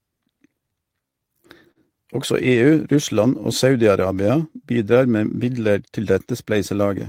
Også EU, Russland og Saudi-Arabia bidrar med midler til dette spleiselaget.